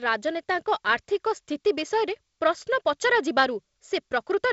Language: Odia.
ରାଜନେତାଙ୍କ ଆର୍ଥିକ ସ୍ଥିତି ବିଷୟରେ ପ୍ରଶ୍ନ ପଚରା ଯିବାରୁ ସେ ପ୍ରକୃତରେ